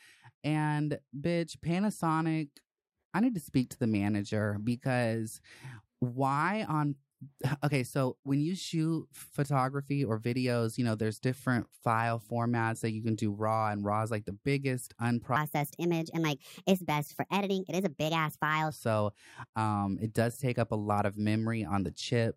And bitch, Panasonic, I need to speak to the manager because why on okay so when you shoot photography or videos you know there's different file formats that you can do raw and raw is like the biggest unprocessed image and like it's best for editing it is a big ass file so um, it does take up a lot of memory on the chip